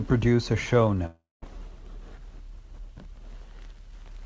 produce a show now.